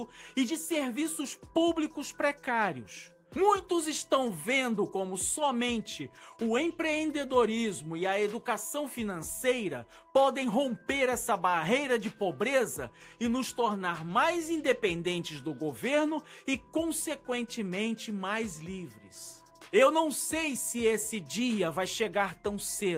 e de serviços públicos precários. Muitos estão vendo como somente o empreendedorismo e a educação financeira podem romper essa barreira de pobreza e nos tornar mais independentes do governo e, consequentemente, mais livres. Eu não sei se esse dia vai chegar tão cedo,